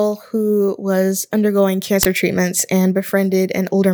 who was undergoing cancer treatments and befriended an older